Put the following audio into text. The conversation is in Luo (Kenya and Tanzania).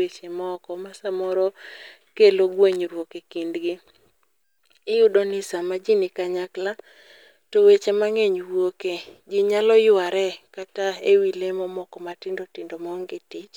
weche moko masamoro kelo gwenyruok e kindgi. Iyudo ni sama ji ni kanyakla to weche mang'eny wuoke. Ji nyalo yware kata e wi lemo moko matindo tindo maonge tich.